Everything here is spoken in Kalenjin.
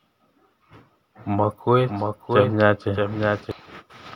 Makwech che miachen.